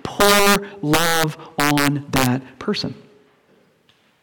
pour love on that person.